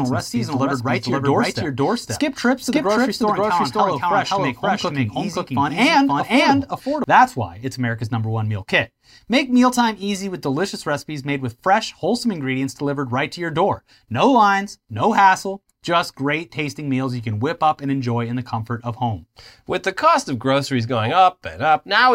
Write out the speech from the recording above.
and seasonal recipes delivered right to your doorstep. Skip trips to the grocery store and count on HelloFresh to make home cooking easy, fun, and affordable. That's why it's America's number one meal kit. Make mealtime easy with delicious recipes made with fresh, wholesome ingredients delivered right to your door. No lines, no hassle. Just great tasting meals you can whip up and enjoy in the comfort of home. With the cost of groceries going up and up, now